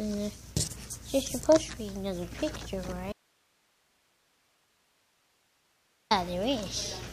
hmm. There's supposed to be another picture, right? Yeah, there is.